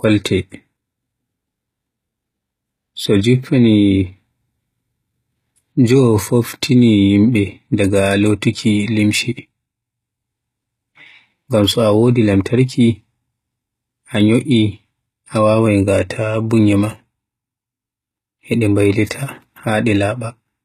kolte jo foftini yimbe daga lotuki limshe. Ngam so e wodi lantarki, a nyo'i a waawai ngata bunyema e de baylita ha laaba.